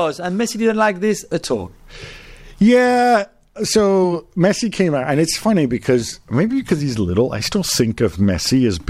And Messi didn't like this at all. Yeah. So Messi came out, and it's funny because maybe because he's little, I still think of Messi as